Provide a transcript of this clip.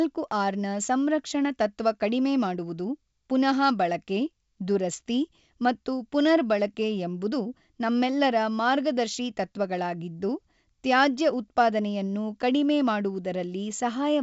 4ಆರ್ ನ ಸಂರಕ್ಷಣ ತತ್ವ ಕಡಿಮೆ ಮಾಡುವುದು, ಪುನಃಬಳಕೆ, ದುರಸ್ತಿ ಮತ್ತು ಪುನರ್ ಬಳಕೆ ಎಂಬುದು ನಮ್ಮೆಲ್ಲರ ಮಾರ್ಗದರ್ಶಿ ತತ್ವಗಳಾಗಿದ್ದು ತ್ಯಾಜ್ಯ ಉತ್ಪಾದನೆಯನ್ನು ಕಡಿಮೆ ಮಾಡುವುದರಲ್ಲಿ